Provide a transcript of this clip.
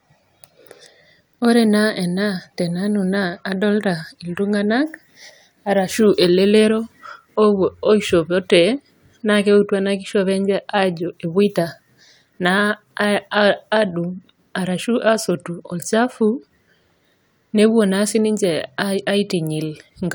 Ore naa ena tenanu naa adolita iltung'ana ashu elelero oishopote naa keutu ena kishopo enye ajo ewoita naa adung ashu asotu olchafu newuo naa sininche aitinyil